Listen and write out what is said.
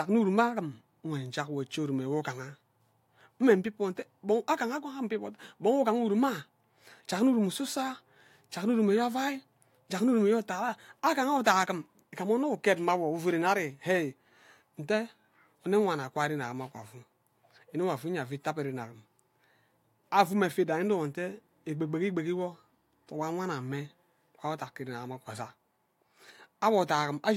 jak nne urem agim nkwe njack wo uchie urume nwo ugaha nvee nbib wo nte agaha ngweng nvee nbib nwo nte amang ugaha uruma jak nne urume ususa jak nne urume aye avai jak nne urume aye atta ayo agaha othai agim igam onno nwo uked mma awo ufue nden ari nte onne wana kwa ren agim nwa akwa afu nene nwo afu nyan afu itabe ren agim afu mme efi idangi ndo wo ate egbogboki igboki wo towawani amme wan othok ghe ren am akwa zang awo othai agin ashin